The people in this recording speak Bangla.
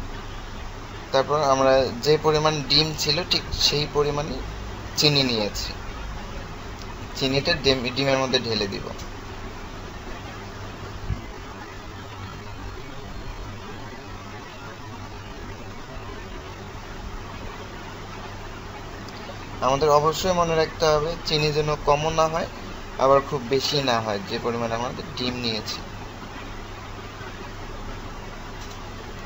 তারপর আমরা যে পরিমাণ ডিম ছিল ঠিক সেই পরিমাণে চিনি নিয়েছি চিনিটা ডিম ডিমের মধ্যে ঢেলে দিব আমাদের অবশ্যই মনে রাখতে হবে চিনি যেন কমও না হয় আবার খুব বেশি না হয় যে পরিমাণ আমাদের ডিম নিয়েছি